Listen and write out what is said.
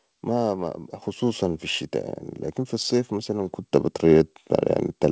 خصوصاً في الشتاء لكن في الصيف كنت بتريض مابين